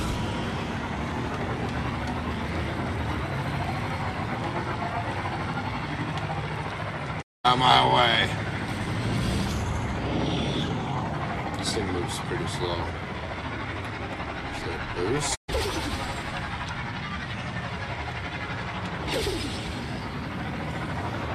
Out uh, of my way. This thing moves pretty slow. Is that boost?